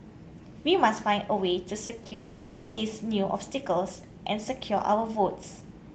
we must find a way to these new obstacles and secure our votes